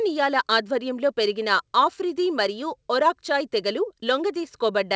రోషనియ్యాల ఆధ్వర్యంలో పెరిగిన ఆఫ్రిది మరియు ఒరాక్జాయ్ తెగలు లొంగదీసుకోబడ్డాయి.